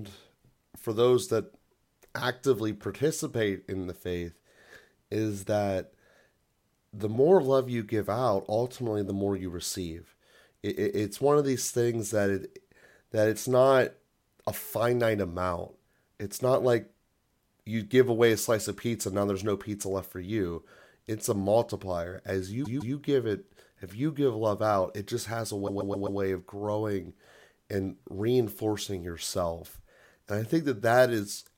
for those that actively participate in the faith is that the more love you give out, ultimately, the more you receive. It, it, it's one of these things that it that it's not a finite amount. It's not like you give away a slice of pizza now there's no pizza left for you. It's a multiplier. As you give it, if you give love out, it just has a way of growing and reinforcing yourself. And I think that that is